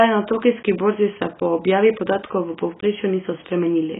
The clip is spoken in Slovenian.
na tokijski borzi se po objavi podatkov v povprečju niso spremenili.